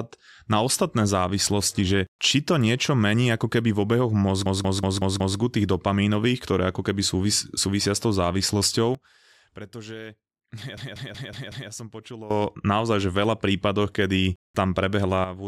na ostatné závislosti, že či to niečo mení ako keby v obehoch mozgu tých dopamínových, ktoré ako keby súvis, súvisia s tou závislosťou, pretože ja som počul o naozaj že veľa prípadoch, kedy tam prebehla v údokách nejaká terapia